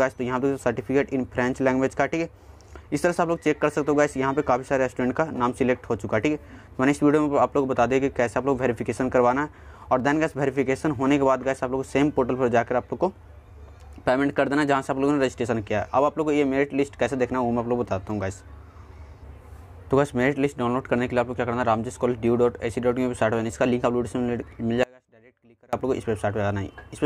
gas तो यहाँ पे सर्टिफिकेट इन फ्रेंच लैंग्वेज का ठीक है इस तरह से आप लोग चेक कर सकते हो गैस यहाँ पे काफ़ी सारे रेस्टोरेंट का नाम सिलेक्ट हो चुका है ठीक है तो मैंने इस वीडियो में आप लोग बता दें कि कैसे आप लोग वेरीफिकेशन करवाना है और देन गैस वेरीफिकेशन होने के बाद गैस आप लोग सेम पोर्टल पर जाकर आप लोग को पेमेंट कर देना जहाँ से आप लोगों ने रजिस्ट्रेशन किया अब आप लोग को ये मेरिट लिस्ट कैसे देखना है वो मैं आप लोग बताता हूँ गैस तो बस मेरिट लिस्ट डाउनलोड करने के लिए आपको क्या करना है Ramjas college du dot A C dot की वेबसाइट है इसका लिंक आप लोग मिल जाएगा आप लोग इस वेबसाइट पर आना है इस